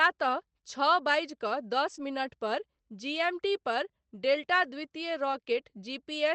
प्रातः छओ बाजि कऽ दस मिनट पर जीएमटी पर डेल्टा द्वितीय रॉकेट जीपीएस